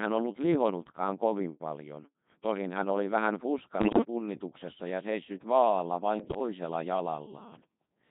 hän ollut lihonutkaan kovin paljon. Tosin hän oli vähän fuskannut punnituksessa ja seissyt vaalla vain toisella jalallaan.